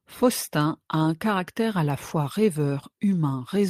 Faustin a un caractère à la fois rêveur, humain,